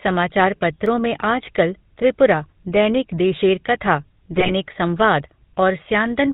समाचार पत्रों में आजकल त्रिपुरा, दैनिक देशेर कथा, दैनिक संवाद और स्यांदन